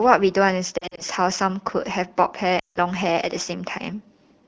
what we don't understand is how some could have bob hair long hair at the same time